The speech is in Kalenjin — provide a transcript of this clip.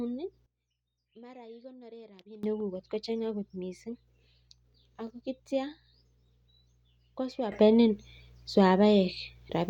mara igoneren rabinikuk kotko chang'a mising, ak kitya koswapenin swapaek